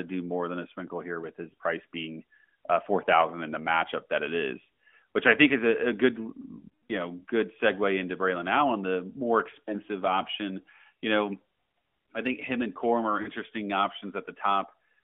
to do more than a sprinkle here with his price being uh, 4,000 in the matchup that it is which I think is a, a, good, you know, good segue into Braylon Allen, the more expensive option. You know, I think him and Corum are interesting options at the top.